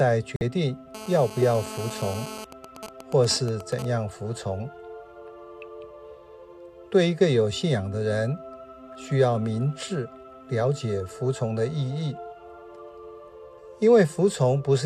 在决定要不要服从。或是怎样服从？对一个有信仰的人，需要明智了解服从的意义，因为服从不是